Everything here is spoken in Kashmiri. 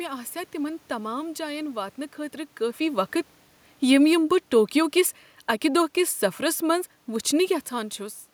مےٚ آسِیا تمن تمام جاین واتنہٕ خٲطرٕ کٲفی وقت یم یمہٕ بہٕ ٹوکیو کس أکۍ دۄہ کس سفرس منٛز وٕچھنہِ یژھان چھس؟